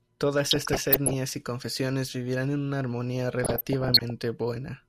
Todas estas etnias y confesiones vivirán en una armonía relativamente buena.